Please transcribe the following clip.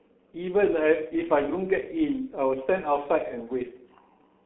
even I if I don't get in I'll stand outside and wait